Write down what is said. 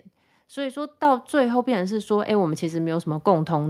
所以说到最后，变成是说，哎，我们其实没有什么共通